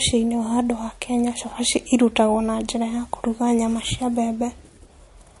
mũciĩ-inĩ wa andũ a Kenya, Chapati ĩrutagwo na njĩra ya kũruga nyama cia mbembe.